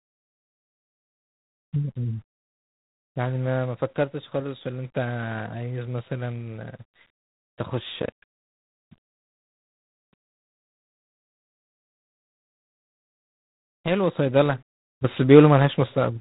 أيوه يعني ما ما فكرتش خالص في اللي انت عايز مثلا تخش حلو صيدلة بس بيقولوا ملهاش مستقبل